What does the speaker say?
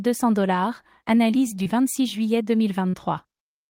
200 dollars, analyse du 26 juillet 2023.